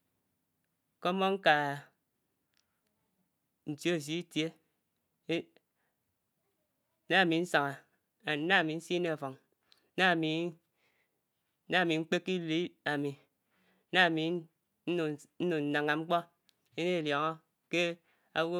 nkɔómó nká nsíònsiò itiè nkpèkè idèd ámi, nághá ámi nung nung nnàghán mkpò èlá èliónge kè ágwò